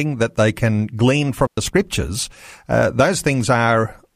that they can glean from the scriptures, uh, those things are